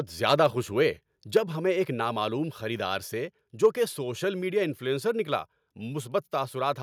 زیادہ خوش ہوئے جب ہمیں ایک نامعلوم خریدار سے، جو کہ سوشل میڈیا انفلوئنسر نکلا، مثبت تاثرات